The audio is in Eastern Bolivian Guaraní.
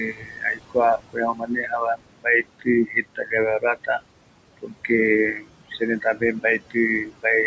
aikua, jukurai amomanejava, mbaeti jeta llave aruata, porque sëretape mbaeti mbae